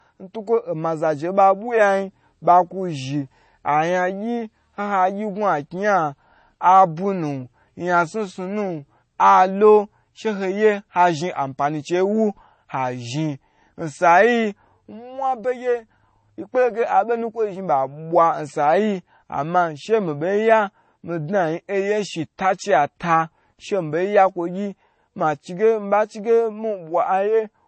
ntuge omazaje, nbah bwiyayi ba ku zhi a yangyi nha gyi nguha chyi yaho abunu, yan sni sni nu alo she hoi ye ha zhi apma inchei inwu ha zhi, osayi aboh nukwoyi zhi ba bwa insa yiyi, ama she mi bei ya mi dna nyin aye shita chei ata, ma cige mba cige miyi bwa aye